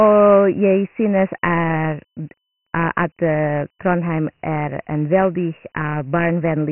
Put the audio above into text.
Og jeg synes er d at Trondheim er en veldig barnevennlig